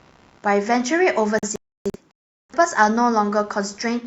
by venturing overseas developers are no longer constrained